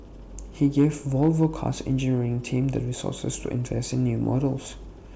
he gave Volvo car's engineering team the resources to invest in new models